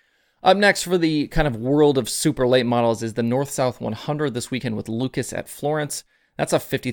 Up next for the kind of world of super late models is the North South 100 this weekend with Lucas at Florence. That's a 50,000